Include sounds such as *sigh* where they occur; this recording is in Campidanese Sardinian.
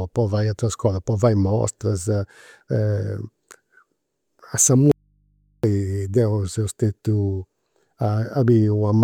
*hesitation* po fai ateras cosas, po fai mostras. A Samugheo, nai, deu seu stetiu a biri una